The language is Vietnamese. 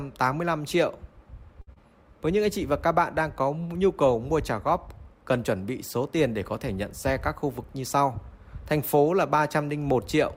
385 triệu. Với những anh chị và các bạn đang có nhu cầu mua trả góp cần chuẩn bị số tiền để có thể nhận xe các khu vực như sau. Thành phố là 301 triệu,